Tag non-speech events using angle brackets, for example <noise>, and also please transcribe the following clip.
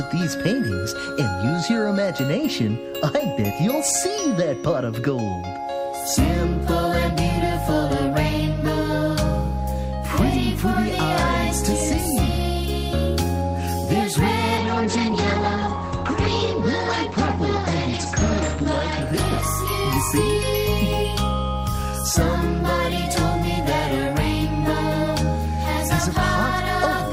at these paintings and use your imagination, I bet you'll see that pot of gold. Simple and beautiful a rainbow, pretty for the eyes to see. There's red, orange, and yellow, green, blue, and purple, and it's curved like this, you see. <laughs> Some